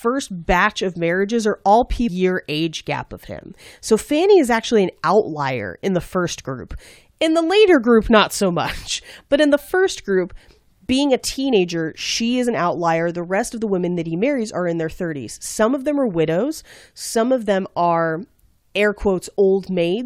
first batch of marriages are all people year age gap of him. So Fanny is actually an outlier in the first group. In the later group, not so much. But in the first group, being a teenager, she is an outlier. The rest of the women that he marries are in their 30s. Some of them are widows, some of them are air quotes old maids